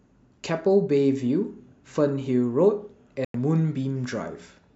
Keppel Bay View Fernhill Road and Moonbeam Drive